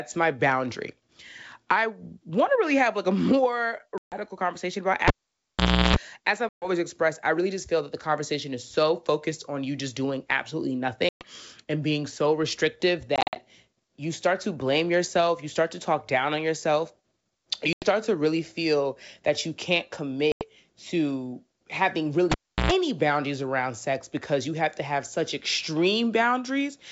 my boundary. I want to really have like a more radical conversation about as I've always expressed, I really just feel that the conversation is so focused on you just doing absolutely nothing and being so restrictive that you start to blame yourself, you start to talk down on yourself, you start to really feel that you can't commit to having really any boundaries around sex because you have to have such extreme boundaries